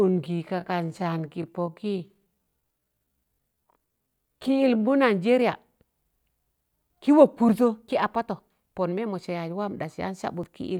ọngị ka kan saan kị pọkị kị yịlmụ Naịjẹrịya kị wọk kụrtọ kị a patọ, pọn mẹẹmọ sẹ yaaz waam ɗas yaan sabụt kịyịlmụ